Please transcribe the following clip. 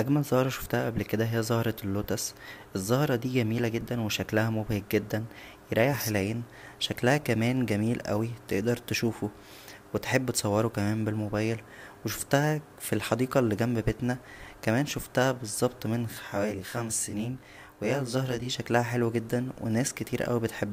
اجمل زهره شوفتها قبل كا هى زهرة اللوتس الزهرة دى جميله جدا وشكلها مبهج جدا يريح العين شكلها كان جميل اوى تقدر تشوفه وتحب تصوره كمان بالموبايل و شوفتها فى الحديقه اللى جنب بيتنا كمان شوفتها بظبط من حوالى خمس سنين و هى الزهره دى شكلها حلو جدا و ناس كتيراوى بتحب